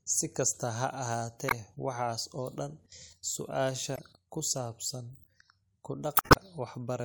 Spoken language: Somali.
Si kastaba ha ahaatee, waxaas oo dhan, su'aasha ku saabsan ku waxbarashada